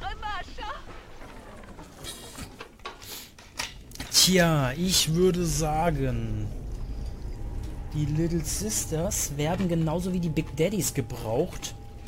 Mascha. Tja, ich würde sagen, die Little Sisters werden genauso wie die Big Daddies gebraucht,